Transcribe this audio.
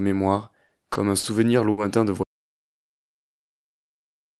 mémoire comme un souvenir lointain de